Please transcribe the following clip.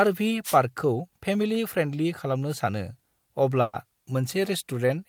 RV. पार्कखौ family friendly खालामनो सानो, अब्ला मोनसे रेस्टुरेन्ट